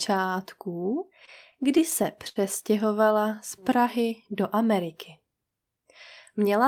začátků, kdy se přestěhovala z Prahy do Ameriky měla